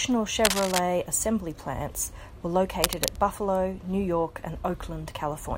Additional Chevrolet Assembly plants were located at Buffalo, New York and Oakland, California.